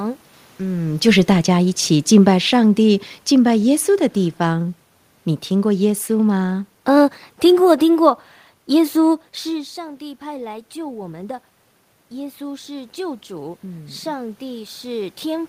嗯，就是大家一起敬拜上帝、敬拜耶稣的地方。你听过耶稣吗？嗯，听过，听过。耶稣是上帝派来救我们的，耶稣是救主，嗯，上帝是天